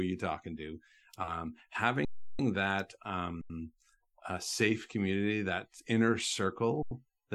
are you talking to? Um, having that um, safe community, that inner circle